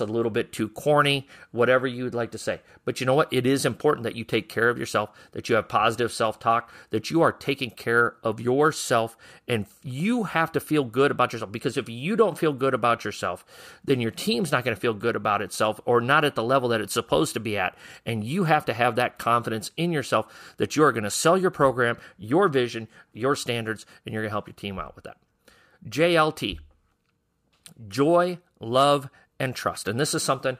a little bit too corny, whatever you'd like to say. But you know what? It is important that you take care of yourself, that you have positive self talk, that you are taking care of yourself, and you have to feel good about yourself. Because if you don't feel good about yourself, then your team's not going to feel good about itself or not at the level that it's supposed to be at. And you have to have that confidence in yourself that you are going to sell your program, your vision, your standards, and you're going to help your team out with that. JLT joy, love, and trust. And this is something